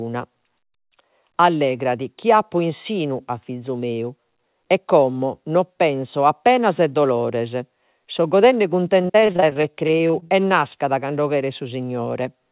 luna. Allegradi chi apo in sinu a fizu meu, e como non penso a penas e dolores, so godende cuntentesa e recreu e nascat cando cheret su Segnore.